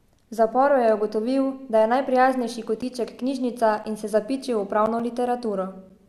V zaporu je ugotovil, da je najprijaznejši kotiček knjižnica, in se zapičil v pravno literaturo.